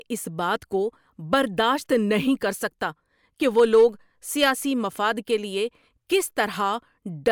اس بات کو برداشت نہیں کر سکتا کہ وہ لوگ سیاسی مفاد کے لیے کس طرح